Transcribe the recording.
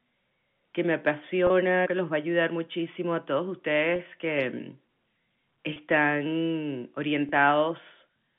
que me apasiona, que los va a ayudar muchísimo a todos ustedes que mm, están orientados